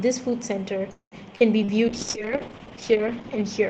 this food centre can be viewed here here and here